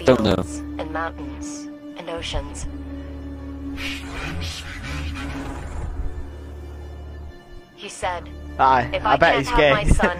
fields know. and mountains and oceans. He said, Aye, "If I, I bet can't he's have gay. my son,